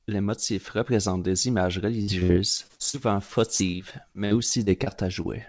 Les motifs représente des images religieuses, souvent votives, mais aussi des cartes à jouer.